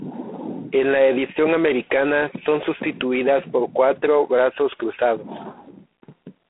En la edición americana son sustituidas por cuatro brazos cruzados.